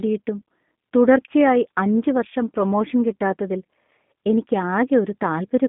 നേടിയിട്ടും തുടർച്ചയായി അഞ്ച് വർഷം പ്രമോഷൻ കിട്ടാത്തതിൽ എനിക്ക് ആകെ ഒരു താൽപര്യക്കുറവ്